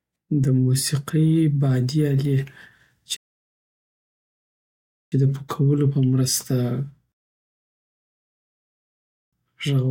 دموسقی بادی آلی چی د پو کولو په مرسته ږغول